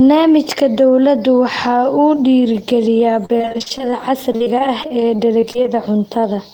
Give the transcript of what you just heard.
Barnaamijka dawladdu waxa uu dhiirigeliyaa beerashada casriga ah ee dalagyada cuntada.